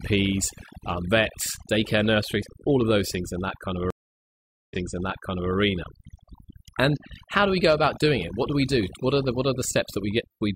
GPs, um, vets, daycare nurseries, all of those things in that kind of arena. And how do we go about doing it? What do we do? What are the what are the steps that we get we